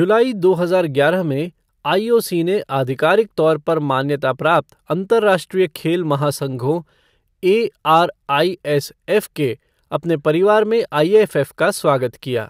जुलाई दो हजार ग्यारह में, आईओसी ने आधिकारिक तौर पर मान्यता प्राप्त अंतर्राष्ट्रीय खेल महासंघों एआरआईएसएफ़ के अपने परिवार में आईएफएफ़ का स्वागत किया।